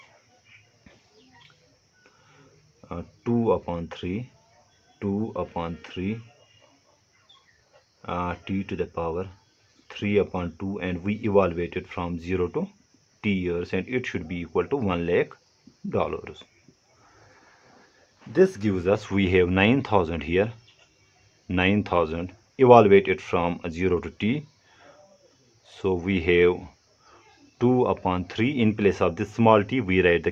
uh, 2 upon 3 2 upon 3 uh, t to the power 3 upon 2 and we evaluated from 0 to t years and it should be equal to 1 lakh dollars this gives us we have 9000 here 9000 evaluate it from 0 to t so we have 2 upon 3 in place of this small t we write the